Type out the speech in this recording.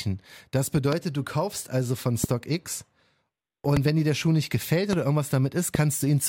Das bedeutet, du kaufst also von StockX und wenn dir der Schuh nicht gefällt oder irgendwas damit ist, kannst du ihn